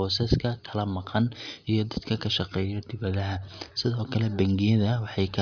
qoysaska kala maqan iyo dadka ka shaqeeya dibadaha. Sidoo kale, bangiyada waxay